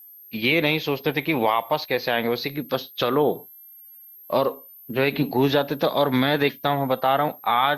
ये नहीं सोचते थे कि वापस कैसे आएंगे वैसे कि बस चलो और जो है कि घुस जाते थे और मैं देखता हूँ मैं बता रहा हूँ आज